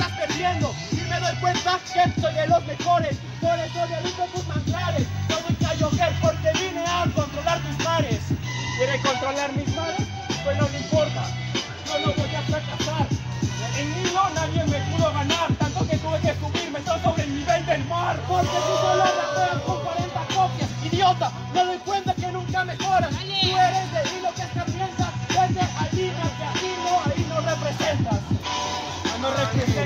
perdiendo. Y me doy cuenta que soy de los mejores, por eso de tus manglares porque tú solo rapeas con 40 copias. Idiota, no doy cuenta que nunca mejoras. Tú eres de lo que escarmientas, pues desde Alina, que aquí no, ahí no representas. Ah, no representas,